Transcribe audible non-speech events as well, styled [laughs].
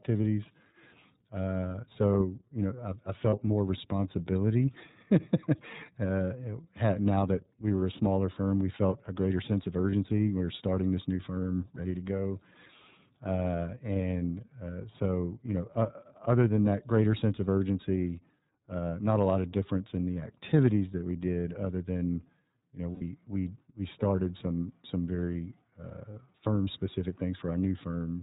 activities. Uh, so you know, I, I felt more responsibility [laughs] [laughs] uh, had, now that we were a smaller firm, we felt a greater sense of urgency. We were starting this new firm, ready to go. Uh, and uh, so, you know, other than that greater sense of urgency, uh, not a lot of difference in the activities that we did, other than, you know, we we we started some some very uh, firm specific things for our new firm